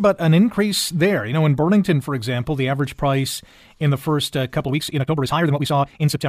but an increase there. You know, in Burlington, for example, the average price in the first uh, couple of weeks in October is higher than what we saw in September,